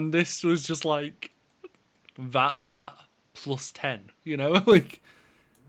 this was just like that plus 10, you know? like